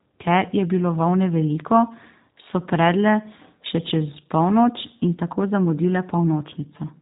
Ker je bilo volne veliko, so predle še čez polnoč, in tako zamudile polnočnico.